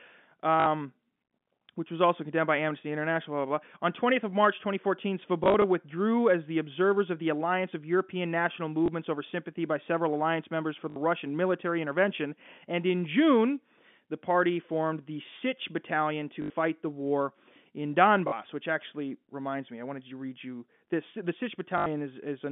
Um, which was also condemned by Amnesty International, blah, blah, blah. On 20th of March 2014, Svoboda withdrew as the observers of the Alliance of European National Movements over sympathy by several alliance members for Russian military intervention. And in June, the party formed the Sich Battalion to fight the war in Donbass, which actually reminds me, I wanted to read you this. The Sich Battalion is, is